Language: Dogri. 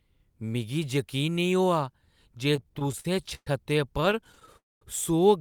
मिगी यकीन नेईं होआ जे तुसें छत्तै उप्पर सौ